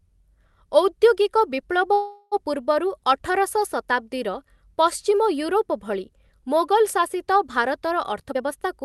ଔଦ୍ୟୋଗିକ ବିପ୍ଳବ ପୂର୍ବରୁ ଅଠରଶ ଶତାବ୍ଦୀର ପଶ୍ଚିମ ୟୁରୋପ ଭଳି ମୋଗଲ୍‌ ଶାସିତ ଭାରତର ଅର୍ଥବ୍ୟବସ୍ଥାକୁ